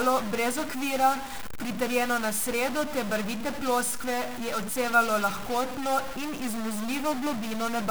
brez okvira, pritrjeno na sredo te barvite ploskve, je odsevalo lahkotno in izmuzljivo globino neba.